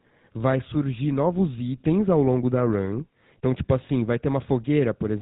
vai surgir novos itens ao longo da run. Então, tipo assim, vai ter uma fogueira, por